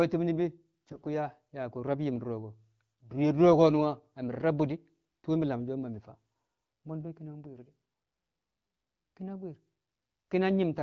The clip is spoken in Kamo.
ti̱b ni̱bi̱ so̱ yaa yaa ku̱ re̱b yum du̱ro̱ ko̱ dure du̱ro̱ ko̱ na mi̱ re̱b bu̱ di̱ tu̱u̱ lamshe̱ ma nu na bwendu ki̱na bwi̱i̱r de̱ ki̱na bwi̱i̱r ki̱na nyi̱m